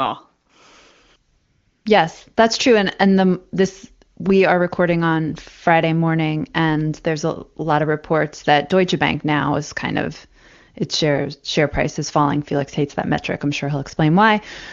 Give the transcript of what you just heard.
all. Yes, that's true, and and the this we are recording on Friday morning, and there's a lot of reports that Deutsche Bank now is kind of its share share price is falling. Felix hates that metric. I'm sure he'll explain why.